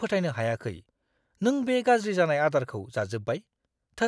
फोथायनो हायाखै नों बे गाज्रि जानाय आदारखौ जाजोब्बाय। थोद!